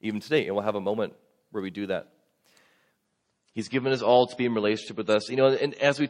even today. And we'll have a moment where we do that. He's given us all to be in relationship with us. You know, and as we